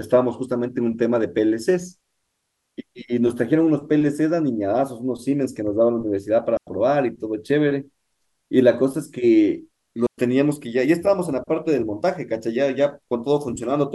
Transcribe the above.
estábamos justamente en un tema de PLCs y nos trajeron unos PLCs aniñadazos, unos Siemens que nos daban la universidad para probar y todo chévere. Y la cosa es que los teníamos que ya, ya estábamos en la parte del montaje, ¿cachai? Ya, ya con todo funcionando,